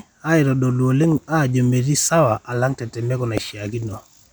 aitodolu oleng ajo meeti sawa alang tetemeko naishiakino.